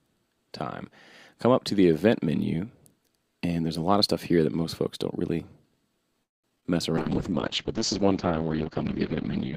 time. Come up to the event menu, and there's a lot of stuff here that most folks don't really mess around with much, but this is one time where you'll come to the event menu.